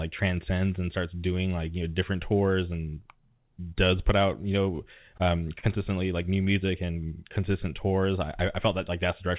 like transcends and starts doing like you know different tours and does put out you know um, consistently like new music and consistent tours. I, I felt that like that's the direction